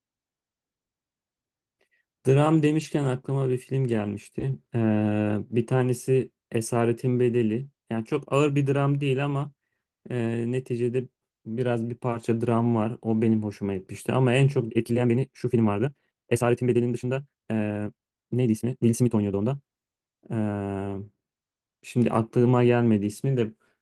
Dram demişken aklıma bir film gelmişti. Ee, bir tanesi Esaretin Bedeli. Yani çok ağır bir dram değil ama e, neticede biraz bir parça dram var. O benim hoşuma gitmişti. Ama en çok etkileyen beni şu film vardı. Esaretin Bedeli'nin dışında e, neydi ismi? Will Smith oynuyordu onda. E, şimdi aklıma gelmedi ismi de